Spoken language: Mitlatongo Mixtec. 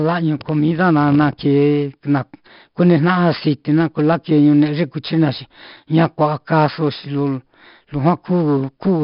Kalañu comida naá na kee na kunejna'a aciti naá, kú lakeeñu ne'e ye kuchi naá xi ña kua'a kaaso xi lo lujua kuu ku'uso